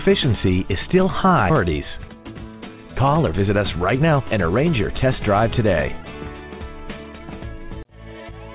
efficiency is still high priorities. Call or visit us right now and arrange your test drive today.